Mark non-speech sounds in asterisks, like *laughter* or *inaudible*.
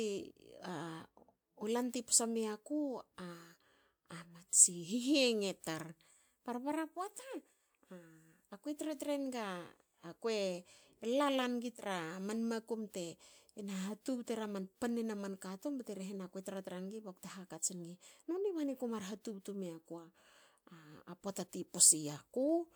u lant ti psa miaku *hesitation* a matsi hihienge tar. Parpara poata. ako tra trengi akue halla ngi tra man makum bte na ha tubtu era man pannen a man katum bte reh na kue tra trengi bte hakats ngi,"noni bani ko mar hatubtu miaku a poata ti posioku